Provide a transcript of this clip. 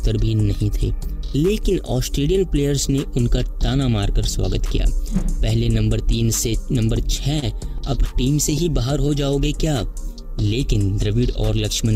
भी नहीं थे लेकिन ऑस्ट्रेलियन प्लेयर्स ने उनका ताना मारकर स्वागत किया पहले नंबर तीन से नंबर छः अब टीम से ही बाहर हो जाओगे क्या लेकिन द्रविड़ और लक्ष्मण